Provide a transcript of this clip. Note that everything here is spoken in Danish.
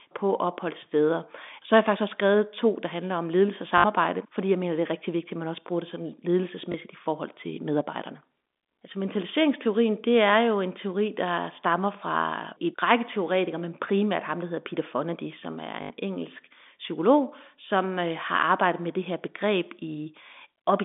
på opholdssteder. Så har jeg faktisk også skrevet to, der handler om ledelse og samarbejde, fordi jeg mener, det er rigtig vigtigt, at man også bruger det sådan ledelsesmæssigt i forhold til medarbejderne. Altså mentaliseringsteorien, det er jo en teori, der stammer fra et række teoretikere, men primært ham, der hedder Peter Fonagy, som er en engelsk psykolog, som øh, har arbejdet med det her begreb i op